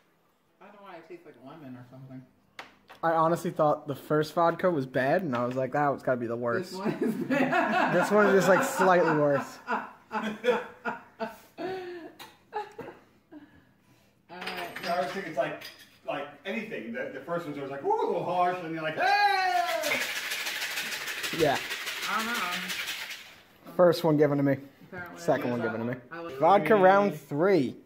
I don't know why it tastes like lemon or something. I honestly thought the first vodka was bad, and I was like, that was has got to be the worst. This one is bad. this one is just like slightly worse. Right. I always think it's like like anything. The, the first one's always like, ooh, a little harsh, and you're like, hey! Yeah. Uh-huh. First one given to me. Apparently. Second one given to me. Vodka round three